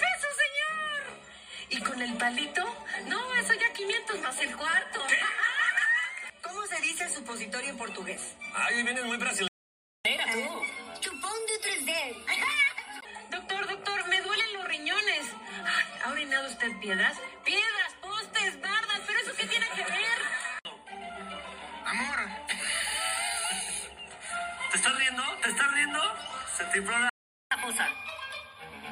pesos, señor. ¿Y con el palito? No, eso ya 500 más el cuarto. ¿Qué? dice el supositorio en portugués? Ay, vienes muy brasileira tú. Ah, chupón de 3D. doctor, doctor, me duelen los riñones. ¿Ha orinado usted piedras? Piedras, postes, bardas, pero eso qué tiene que ver? Amor. ¿Te estás riendo? ¿Te estás riendo? Se te infló la fosa.